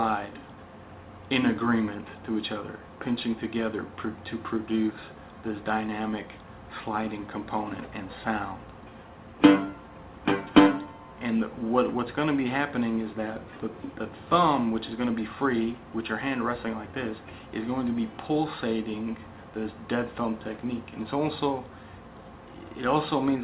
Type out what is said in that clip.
slide in agreement to each other, pinching together pr to produce this dynamic sliding component and sound. And what, what's going to be happening is that the, the thumb, which is going to be free, which your hand resting like this, is going to be pulsating this dead thumb technique. And it's also, it also means